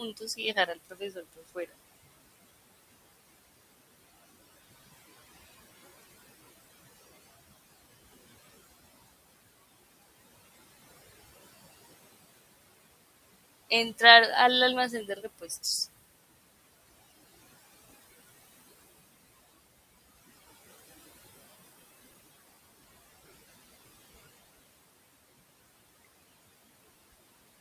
juntos y dejar al profesor por fuera. Entrar al almacén de repuestos.